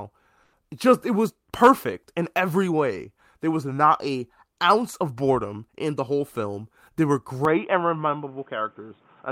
It just it was perfect in every way. There was not a ounce of boredom in the whole film. There were great and memorable characters, an